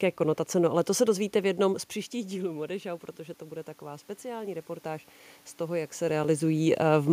konotace, no ale to se dozvíte v jednom z příštích dílů Modešau, protože to bude taková speciální reportáž z toho, jak se realizují eh, v